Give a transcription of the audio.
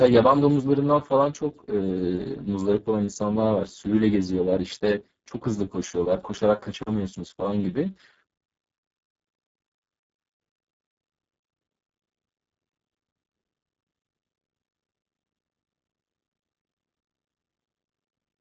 yaban domuzlarından falan çok e, muzdarip olan insanlar var. Sürüyle geziyorlar işte çok hızlı koşuyorlar. Koşarak kaçamıyorsunuz falan gibi.